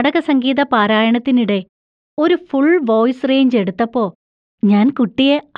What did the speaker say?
സംഗീത പാരായണത്തിനിടെ ഒരു full‍ voice range എടുത്തപ്പോ ഞാൻ കുട്ടിയെ